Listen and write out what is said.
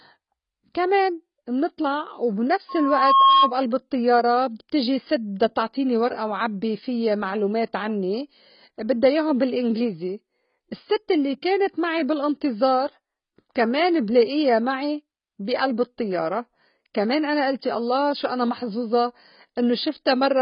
كمان منطلع وبنفس الوئت أنا وبي ألب الطيّارة بتيجي ست بدّا تعطيني ورئة وعبّي فيّا معلومات عنّي بدّا ياهُن بالإنغليزي السّت الّي كانت معي بالإنتظار كمان بلائيها معي بي ألب الطيّارة، كمان أنا ألِت يا الله شو أنا محظوظة إنّو شِفتا مرّة